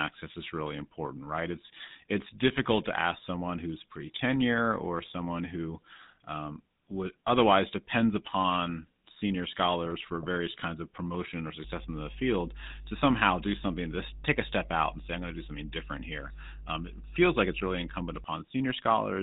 access is really important, right? It's it's difficult to ask someone who's pre tenure or someone who um, would otherwise depends upon senior scholars for various kinds of promotion or success in the field to somehow do something to take a step out and say i'm going to do something different here um, it feels like it's really incumbent upon senior scholars